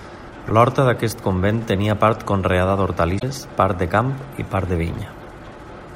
L'horta d'aquest convent tenia part conreada d'hortalisses, part de camp i part de vinya.